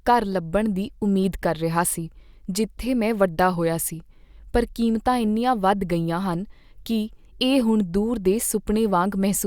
ਘਰ ਲੱਭਣ ਦੀ ਉਮੀਦ ਕਰ ਰਿਹਾ ਸੀ ਜਿੱਥੇ ਮੈਂ ਵੱਡਾ ਹੋਇਆ ਸੀ, ਪਰ ਕੀਮਤਾਂ ਇੰਨੀਆਂ ਵਧ ਗਈਆਂ ਹਨ ਕੀ ਇਹ ਹੁਣ ਦੂਰ ਦੇ ਸੁਪਨੇ ਵਾਂਗ ਮਹਿਸੂਸ